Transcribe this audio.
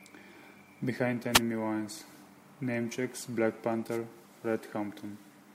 "Behind Enemy Lines" namechecks Black Panther Fred Hampton.